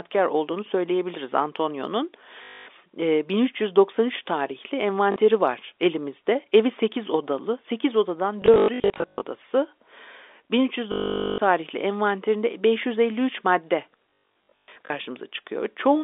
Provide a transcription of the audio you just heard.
olduğunu söyleyebiliriz Antonio'nun. 1393 e, tarihli envanteri var elimizde. Evi 8 odalı. 8 odadan 4'ü yatak odası. 1393 tarihli envanterinde 553 madde karşımıza çıkıyor. Çoğunluğu